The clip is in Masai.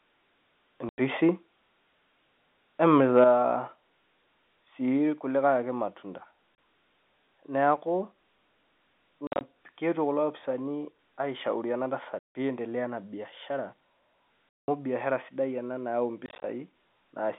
intisi nemiritaa sii lkulikae ake lmatunda keetio kulo lopisaani aisharu ena tasat peendelea oo ena biashara amu biashara ena sidia nayau impisai